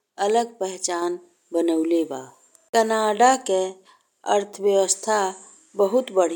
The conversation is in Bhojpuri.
अलग पहचान बनाउले बा। कनाडा के अर्थव्यवस्था बहुत